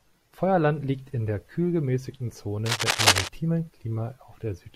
Feuerland liegt in der kühl-gemäßigten Zone mit maritimem Klima auf der